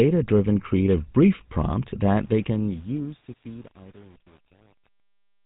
data driven creative brief prompt that they can use to feed either into a generative AI